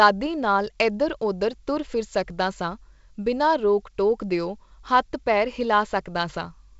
ਆਜ਼ਾਦੀ ਨਾਲ ਏਧਰ ਓਧਰ ਤੁਰ ਫਿਰ ਸਕਦਾ ਸਾਂ, ਬਿਨਾਂ ਰੋਕ-ਟੋਕ ਦਿਓ ਹੱਥ-ਪੇਰ ਹਿਲਾ ਸਕਦਾ ਸਾਂ.